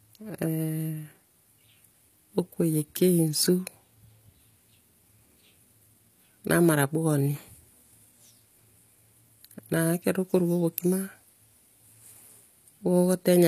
okoiyeka enswe na amarabwoni. Na ekero okoruga obokima, nigo ogotenya